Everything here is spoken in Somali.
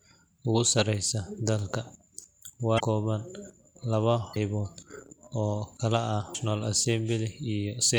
ugu sarreysa dalka, waana kooban laba qaybood oo kala ah National Assembly iyo